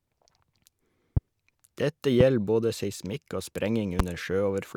Dette gjeld både seismikk og sprenging under sjøoverflata.